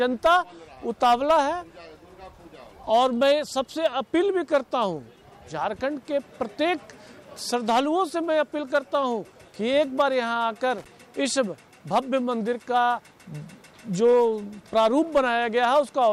जनता उतावला है और मैं सबसे अपील भी करता हूँ झारखंड के प्रत्येक श्रद्धालुओं से मैं अपील करता हूँ कि एक बार यहाँ आकर इस भव्य मंदिर का जो प्रारूप बनाया गया है उसका